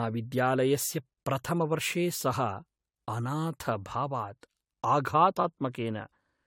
महाविद्यालयस्य प्रथमवर्षे सः अनाथभावात् आघातात्मकेन